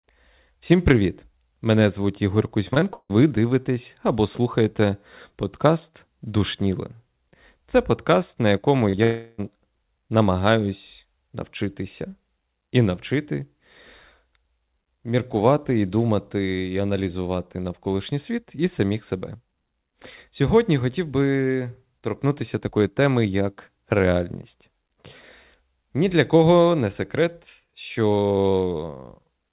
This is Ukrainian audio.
Всім привіт! Мене звуть Ігор Кузьменко, і ви дивитесь або слухаєте подкаст Душніли. Це подкаст, на якому я намагаюсь навчитися і навчити, міркувати і думати, і аналізувати навколишній світ і самих себе. Сьогодні хотів би торкнутися такої теми, як реальність. Ні для кого не секрет, що